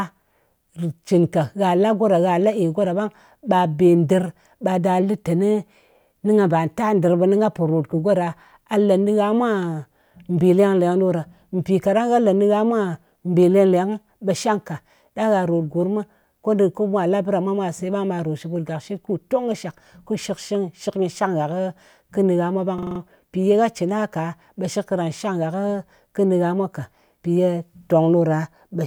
cɨn ka, gha la go ɗa. Gha la-e go ɗa ɓang, ɓa be ndɨr, ɓa ɗa lɨ teni nga bà ta ndɨr, ɓe nɨ nga pò ròt kɨ go ɗa, a le nɨgha mwa mbì leng-lèng ɗo ɗa. Mpì kaɗang gha le nɨgha mwa mbì leng-lèngɨ, ɓe shang ka. Ɗang gha ròt gurmɨ, ko mwa la bɨ ɗa mwa mwà se, ɓang ɓa ròt shɨ ɓùt gakshit kù tòng kɨ shak, kɨ shɨk nyɨ shang ngha kɨ nɨgha mwa ɓang. Mpì ye gha cɨn a ka, ɓe shɨk karan shang ngha kɨ nɨgha mwa ka. Mpì ye tòng ɗo ɗa ɓe